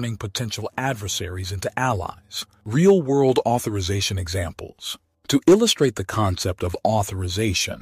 potential adversaries into allies. Real world authorization examples. To illustrate the concept of authorization,